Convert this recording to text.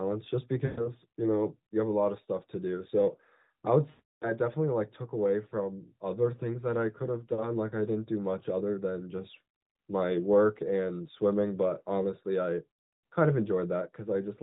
balance just because, you know, you have a lot of stuff to do. So I would definitely like took away from other things that I could have done. Like I didn't do much other than just my work and swimming, but honestly, I kind of enjoyed that because I just